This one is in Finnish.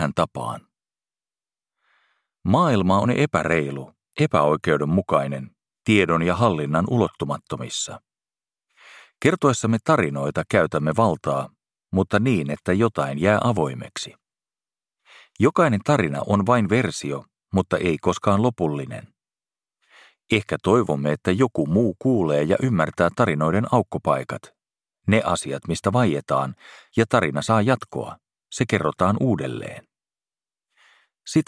tapaan. Maailma on epäreilu, epäoikeudenmukainen, tiedon ja hallinnan ulottumattomissa. Kertoessamme tarinoita käytämme valtaa, mutta niin, että jotain jää avoimeksi. Jokainen tarina on vain versio, mutta ei koskaan lopullinen. Ehkä toivomme, että joku muu kuulee ja ymmärtää tarinoiden aukkopaikat, ne asiat, mistä vaietaan, ja tarina saa jatkoa. Se kerrotaan uudelleen.